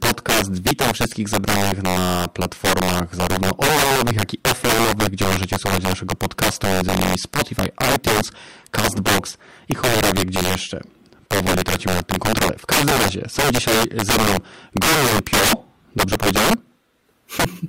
Podcast. Witam wszystkich zebranych na platformach zarówno online'owych, jak i offline'owych, gdzie możecie słuchać naszego podcastu, m.in. Spotify, iTunes, Castbox i cholera wie gdzie jeszcze. Powoli tracimy nad tym kontrolę. W każdym razie są dzisiaj ze mną Gun Pio. Dobrze powiedziałem?